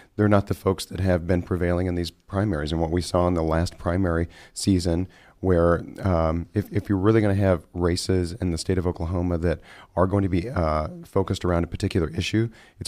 they're not the folks that have been prevailing in these primaries. And what we saw in the last primary season, where um, if, if you're really going to have races in the state of Oklahoma that are going to be uh, focused around a particular issue, it's